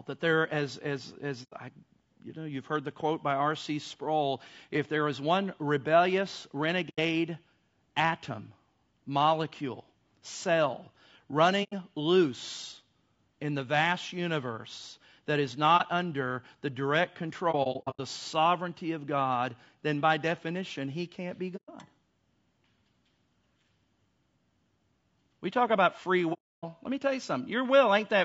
that there, as, as, as I you know, you've heard the quote by R.C. Sproul if there is one rebellious renegade atom, molecule, cell running loose in the vast universe that is not under the direct control of the sovereignty of God, then by definition, he can't be God. We talk about free will. Let me tell you something your will ain't that